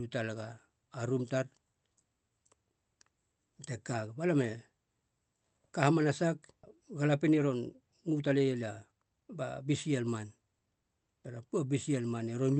lu talega a rom tar ba lia te kag, ba lame ka hamanasag galapien i ron ngo talei lia ba bcl man, pera puo bcl man rom